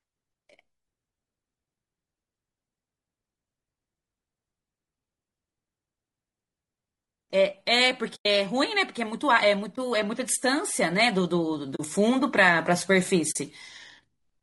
é, é porque é ruim, né? Porque é muito, a- é muito, é muita distância, né? Do, do, do fundo pra para superfície.